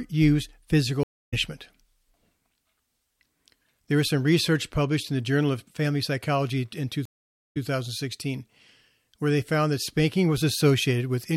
use physical punishment. There was some research published in the Journal of Family Psychology in 2016 where they found that spanking was associated with